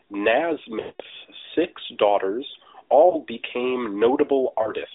Nasmyth's six daughters all became notable